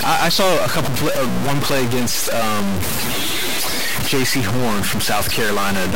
I, I saw a couple play, uh, one play against um, Jaycee Horn from South Carolina,